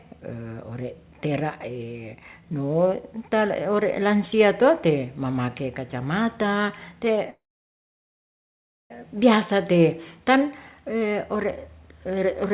ore' tera no ore' lansia to te mamake kacamata te biasa te ton ore'